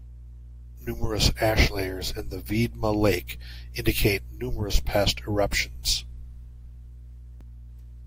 Numerous ash layers in the Viedma lake indicate numerous past eruptions.